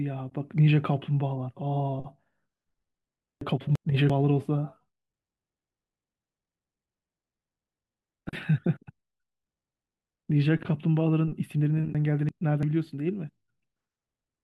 ya? Bak Ninja Kaplumbağalar. Aa, Ninja Kaplumbağalar olsa Ninja kaplumbağaların isimlerinin nereden geldiğini biliyorsun değil mi?